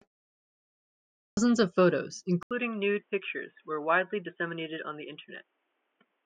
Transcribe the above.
Dozens of photos, including nude pictures, were widely disseminated on the Internet.